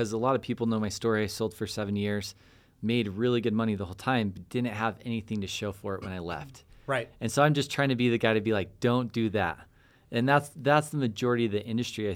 because a lot of people know my story. I sold for seven years, made really good money the whole time, but didn't have anything to show for it when I left. Right. And so I'm just trying to be the guy to be like, don't do that and that's that's the majority of the industry. I